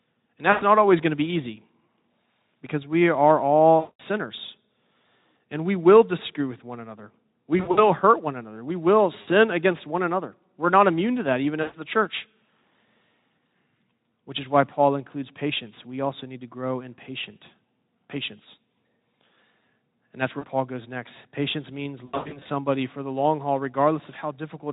And that's always going to be easy because we are all sinners. And we will disagree with one another. We will hurt one another. We will sin against one another. We're not immune to that, even the church. Which is why Paul includes patience. We also need to grow in patient, patience. And that's where Paul goes next. Patience means loving somebody for the long haul, regardless of how difficult